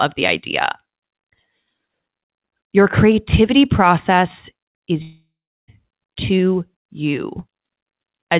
of the idea. Your creativity process is to you. As